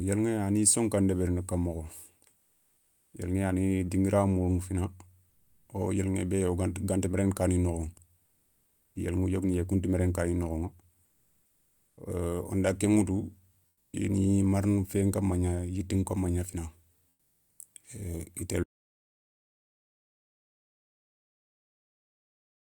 yéliηé a ni sonka ndeberini ka mokho, yéliηé a ni dinguira murunu fina, kho yéliηé bé ganta, ganta biréné kani nokhoηa. Yéluηu yogoni yéyi kounta méréné kani nokho, onda ken ηoutou, i ni marna féyé nkama gna, yitoun kama gna fina. I télé